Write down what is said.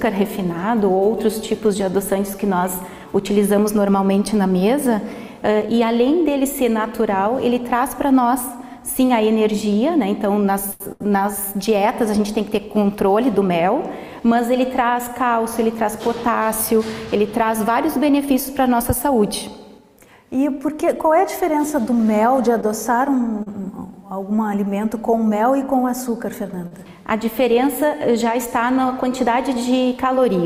refinado ou outros tipos de adoçantes que nós utilizamos normalmente na mesa. Eh, e além dele ser natural, ele traz para nós sim a energia, né? então nas, nas dietas a gente tem que ter controle do mel, mas ele traz cálcio, ele traz potássio, ele traz vários benefícios para a nossa saúde. E porque, qual é a diferença do mel, de adoçar um, algum alimento com mel e com açúcar, Fernanda? A diferença eh, já está na quantidade de calorias,